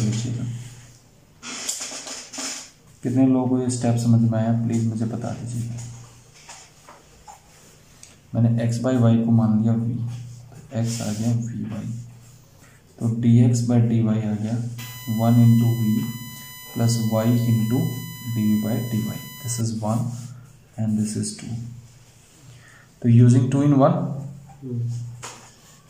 लीजिएगा कितने लोगों को ये स्टेप समझ में आया प्लीज़ मुझे बता दीजिएगा मैंने एक्स बाई वाई को मान लिया वी एक्स तो आ गया वी वाई तो d x by d y आ गया one into v plus y into d v by d y this is one and this is two तो यूजिंग टू इन वन